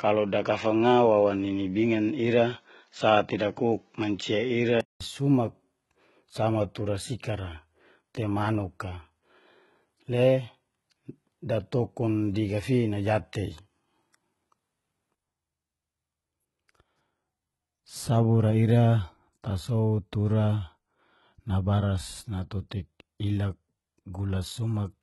kalau dakafanga wa nini bingan ira, sate dakuk mancia ira di sumak sama tura sika ra te manuk a. Le datokun digafin a jatei. Sabur ra ira, tasow tura nabaras natotik ilak. gulak sumak